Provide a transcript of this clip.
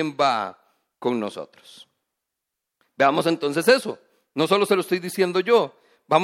va con nosotros. Veamos entonces eso. No solo se lo estoy diciendo yo, vamos